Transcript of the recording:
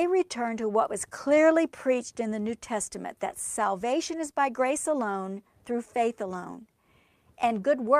return to what was clearly preached in the New Testament that salvation is by grace alone, through faith alone. And good